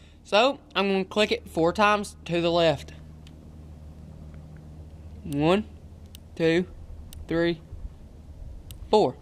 so I'm going to click it four times to the left. One, two, three, four.